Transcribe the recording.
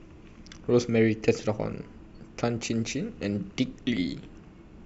Rosemary Tessensohn Tan Chin Chin and Dick Lee